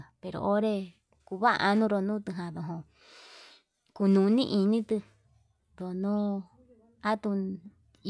pero onré, kuu va'a nunru nutu jan nró kununi ini tuu kunró atuun